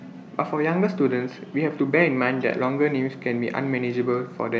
but for younger students we have to bear in mind that longer names can be unmanageable for